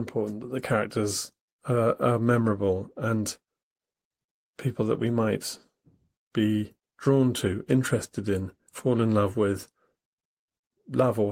important that the characters are memorable and people that we might be drawn to, interested in, fall in love with, love or